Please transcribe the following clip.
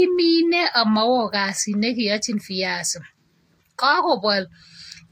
imine ak mowo kasit nekeyochi viazinik. Kokobol